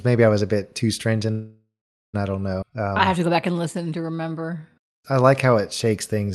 Maybe I was a bit too stringent. I don't know. Um, I have to go back and listen to remember. I like how it shakes things